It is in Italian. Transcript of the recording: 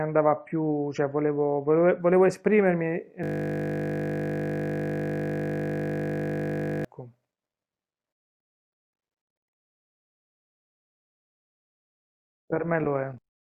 andava più, cioè volevo, volevo, volevo esprimermi ecco. Per me lo è.